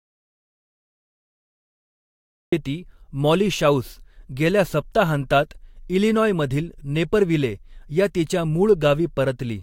विजेती मॉली शाउस गेल्या सप्ताहांतात इलिनॉयमधील नेपरविले या तिच्या मूळ गावी परतली.